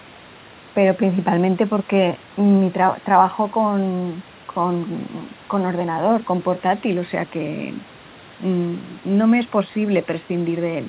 pero principalmente porque mi tra- trabajo con, con, con ordenador, con portátil, o sea que mm, no me es posible prescindir de él.